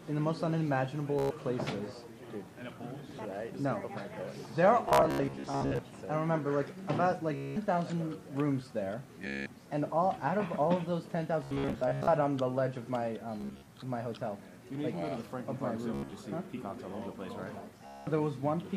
in the most unimaginable of places. Dude. In a pool? Right. No. There are like um, I remember like about like thousand rooms there. Yeah. And all out of all of those ten thousand rooms, I saw it on the ledge of my um, of my hotel. You like, can go to the Franklin Park Zoo and just see huh? peacocks all over the place, right? there was one